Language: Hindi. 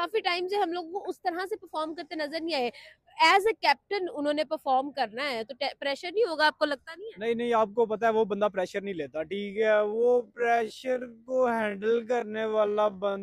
काफी टाइम से हम लोगों को उस तरह से परफॉर्म करते नजर नहीं आए एज ए कैप्टन उन्होंने परफॉर्म करना है तो प्रेशर नहीं होगा आपको लगता नहीं है? नहीं नहीं आपको पता है वो बंदा प्रेशर नहीं लेता ठीक है वो प्रेशर को हैंडल करने वाला